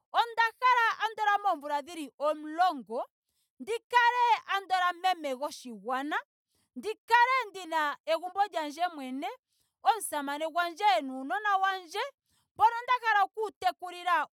onda hala andola moomvula omulongo ndi kale andola meme goshigwana. ndi kale ndina egumbo lyandje mwene. omusamane gwandje nuunona wandje mbono nda hala okuwu tekulila